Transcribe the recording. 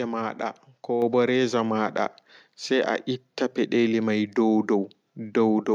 mada koɓo mi via a less nafkimada se amaɓɓa nafkimada toa maɓɓi nafkimai se alorta avurtina ɓaawo dan hoosi